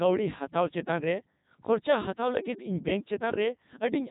ᱠᱟᱹᱣᱰᱤ ᱦᱟᱛᱟᱣ ᱪᱮᱛᱟᱱ ᱨᱮ ᱠᱷᱚᱨᱪᱟ ᱦᱟᱛᱟᱣ ᱞᱟᱹᱜᱤᱫ ᱤᱧ ᱵᱮᱝᱠ ᱪᱮᱛᱟᱱ ᱨᱮ ᱟᱹᱰᱤᱧ